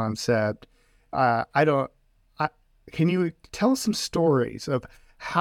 concept. Uh, I don't can you tell us some stories of how